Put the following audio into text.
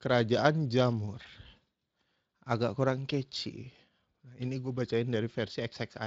Kerajaan Jamur. Agak kurang catchy. Nah, ini gue bacain dari versi XXI.